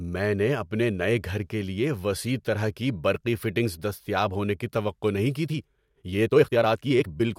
میں نے اپنے نئے گھر کے لیے وسیع طرح کی برقی فٹنگز دستیاب ہونے کی توقع نہیں کی تھی – یہ تو اختیارات کی ایک بالکل